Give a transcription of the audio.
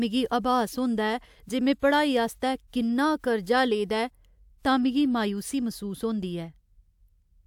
मिगी अभास होंदा ऐ जे में पढ़ाई आस्तै किन्ना कर्जा लेदा ऐ तां मिगी मायूसी मसूस होंदी ऐ ।